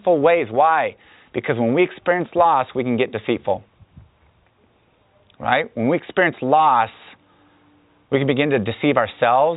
ways. Why? Because when we experience loss, we can get deceitful. Right? When we experience loss, we can begin to deceive ourselves